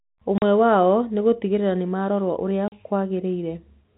Ũmwe wao nĩ gũtigĩrĩra nĩ marorwo ũrĩa kwagĩrĩire.